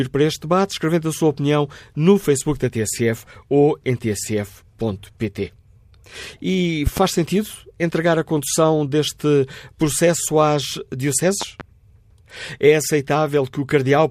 para este debate escrevendo a sua opinião no Facebook da TSF ou em tsf.pt. E faz sentido entregar a condução deste processo às dioceses? É aceitável que o Cardeal